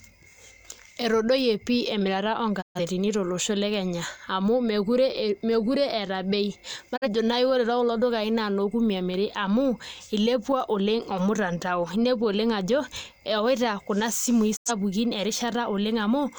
Etodoyie pii emirata oongazetini tolosho le Kenya amu meekure eeta bei , matejo naai ore tekulo dukaai noo kumi emiri amu ilepua oleng' ormtandao ninepu oleng' ajo ewaita kuna simuui sapukin erishata oleng' amu